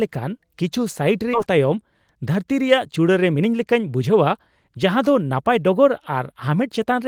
ᱞᱮᱠᱟᱱ ᱠᱤᱪᱷᱩ ᱥᱟᱭᱤᱴ ᱨᱮᱭᱟᱜ ᱛᱟᱭᱚᱢ ᱫᱷᱟᱹᱨᱛᱤ ᱨᱮᱭᱟᱜ ᱪᱩᱲᱟ ᱨᱮ ᱢᱤᱱᱟᱹᱧ ᱞᱮᱠᱟᱧ ᱵᱩᱡᱷᱟᱹᱣᱟ ᱡᱟᱦᱟᱸ ᱫᱚ ᱱᱟᱯᱟᱭ ᱰᱚᱜᱚᱨ ᱟᱨ ᱦᱟᱢᱮᱴ ᱪᱮᱛᱟᱱ